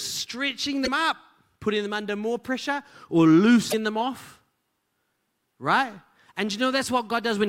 stretching them up, putting them under more pressure, or loosening them off. Right? And you know, that's what God does when